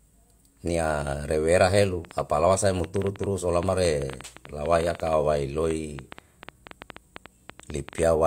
nia reuwera helu apalawasae muturu turus olama re lawae yaka wai loi lipia